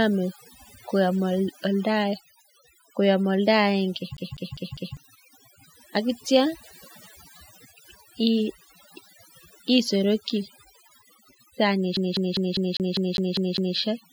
koyom oldo aenge. Ak ityo isugukchi sanishek